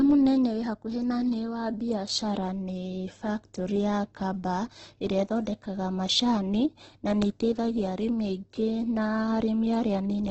mũnene wĩ hakuhĩ naniĩ wa mbiacara nĩ factory ya Kambaa, ĩrĩa ĩthondekaga macani na nĩ ĩteithagia arĩmi aingĩ na arĩmi arĩa anini